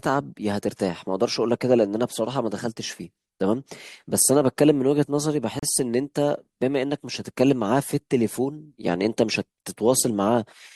هتتعب يا هترتاح ما اقدرش اقول لك كده لان انا بصراحه ما دخلتش فيه تمام بس انا بتكلم من وجهه نظري بحس ان انت بما انك مش هتتكلم معاه في التليفون يعني انت مش هتتواصل معاه